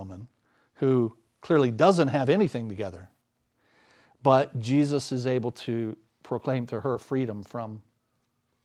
woman who clearly doesn't have anything together, but Jesus is able to proclaim to her freedom from